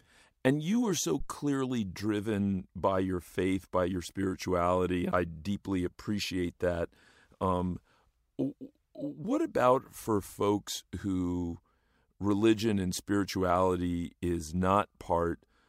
And you were so clearly driven by your faith, by your spirituality. I deeply appreciate that um, what about for folks who religion and spirituality is not part